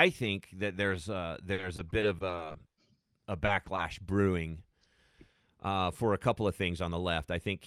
I think that there's a, there's a bit of a, a backlash brewing uh, for a couple of things on the left. I think